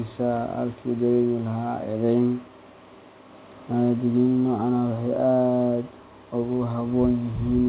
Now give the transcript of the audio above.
halkii uu ka dareemi lahaa eedeyn. Digniinaha noocan ah waxay aad ugu habboon yihiin